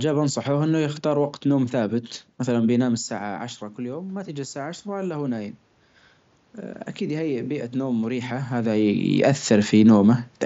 بنصحه انه يختار وقت نوم ثابت مثلا بينام الساعة عشرة كل يوم ما تجي الساعة عشرة الا وهو نايم اكيد يهيأ بيئة نوم مريحة هذا يأثر في نومه